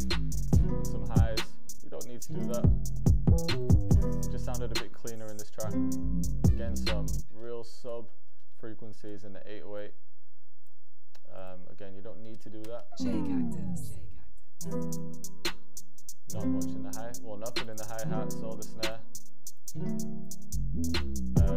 kick, some highs. You don't need to do that. It just sounded a bit cleaner in this track. Again, some real sub frequencies in the 808. Um, again, you don't need to do that. Not much in the high, well nothing in the hi-hats or the snare. Uh,